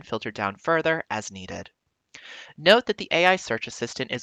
filter down further as needed. Note that the AI Search Assistant is